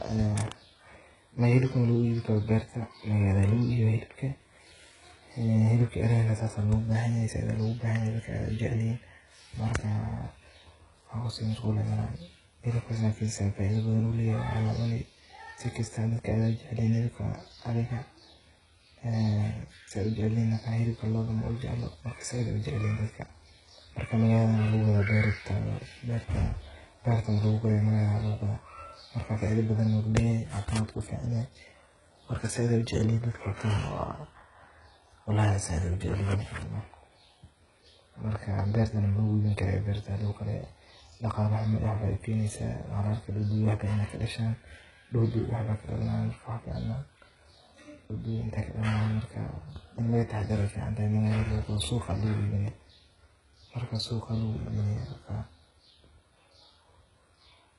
ariga ma ku iibisaa beertaada